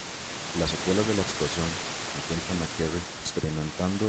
Las secuelas de la explosión encuentran a Carrie experimentando